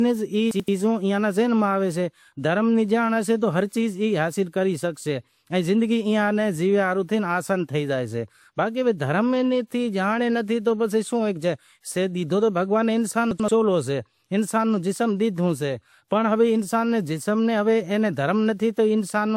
امیں دیواری مناووی زائیشے، دیواری مناویساں، ہولی سے جیکو ہولکا نیں ماری تھیں۔ انے ہولی رنگانڑو تھی، ہولی رو تہوار مناوو زائیسے۔ خاص کرے امیں جیکو بی سئے ویواہ اندر ہمارو ای سسٹم ہلے سئے کہ ہمیں پہری وات ای کہ پہری شروع شروع میں آگے تھئاسی۔ اگیا تھائے سیڑے پسے